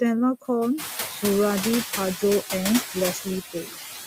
Stella Kon Suradi Parjo and Leslie Tay